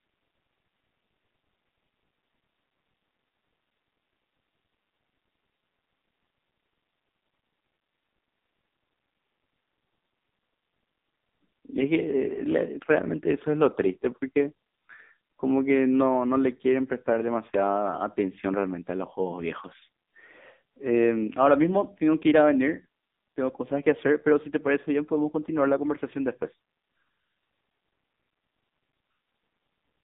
Es que eh, le- realmente eso es lo triste porque como que no, no le quieren prestar demasiada atención realmente a los juegos viejos. Em, ahora mismo tengo que ir a venir, tengo cosas que hacer, pero si te parece bien podemos continuar la conversación después.